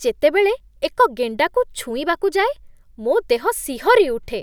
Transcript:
ଯେତେବେଳେ ଏକ ଗେଣ୍ଡାକୁ ଛୁଇଁବାକୁ ଯାଏ, ମୋ ଦେହ ଶିହରି ଉଠେ।